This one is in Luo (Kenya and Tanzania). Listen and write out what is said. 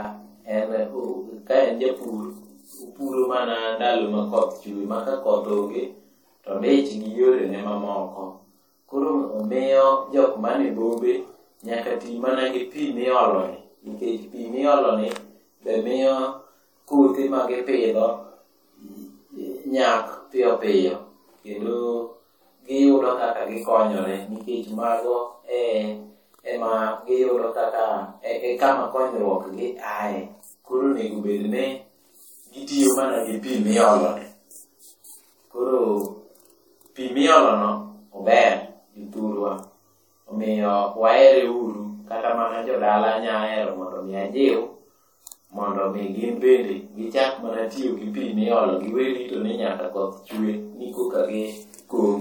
ka en japur, to opuro mana ndalo ma koth chwe, ma kakoth onge to odich gi yorene mamoko. Koro miyo jok mane bombe, nyaka tii mana gi pii miolo ni, nikech pii mioloni be miyo puothe ma gipidho nyak piyopiyo, kendo giyudo kaka gikonyore, nikech mago e ema giyudo kaka e kama konyruokgi ae. Koro onego bedni gitiyo mana gi pii mioloni. Koro pii miolono ober jothurwa, omiyo wahere uru. Kata mana jodala anyahero mondo omi ajiu mondo omi gin bende gichak mana tiyo gi pii miolo. Giwe rito ni nyaka koth chwe ni koka gikomo.